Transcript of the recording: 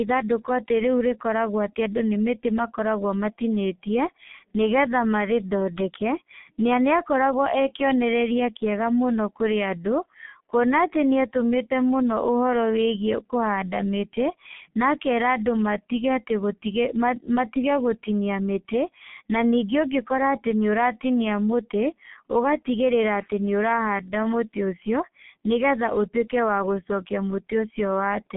ithandũku atĩ rĩũ rĩkoragwo atĩ andũ nĩ mĩtĩ makoragwo matinĩtie, nĩgetha marĩthondeke, na nĩakoragwo ekĩonereria kĩega mũno kũrĩ andũ, kuona atĩ nĩatũmĩte mũno ũhoro wĩgiĩ kũhanda mĩtĩ, na akera andũ matige atĩ gũtigĩ matige gũtinia mĩtĩ, na ningĩ ũngĩkora atĩ nĩũratinia mũtĩ, ũgatigĩrĩra atĩ nĩũrahanda mũtĩ ũcio, nĩgetha ũtuĩke wa gũcokia mũtĩ ũcio watema.